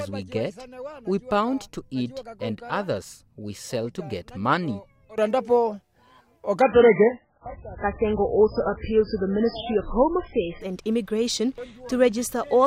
we get, we pound to eat, and others we sell to get money. Kasengo also appealed to the Ministry of Home Affairs and Immigration to register all